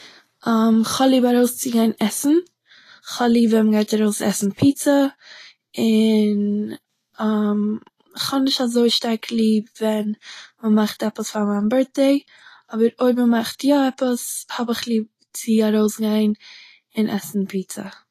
כ'האב ליב ארויסצוגיין עסן, כ'האב ליב ווען מ'גייט ארויס עסן פיצא, און כ'האב נישט אזוי שטארק ליב ווען מ'מאכט עפעס פאר מיין בירט'דעי אבער אויב מ'מאכט יא עפעס - האב איך ליב צו ארויסגיין עסן פיצא